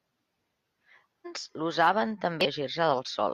romans l'usaven també protegir-se del sol.